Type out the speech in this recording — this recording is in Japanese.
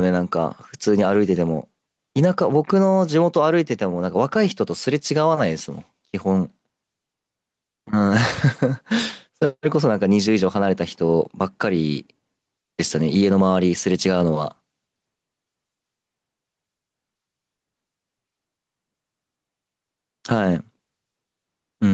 ね、なんか、普通に歩いてても。田舎、僕の地元歩いてても、なんか若い人とすれ違わないですもん、基本。うん。それこそなんか20以上離れた人ばっかりでしたね、家の周りすれ違うのは。はい。う